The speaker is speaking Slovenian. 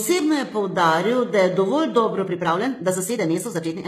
Posebno je poudaril, da je dovolj dobro pripravljen, da zasede mesto v začetni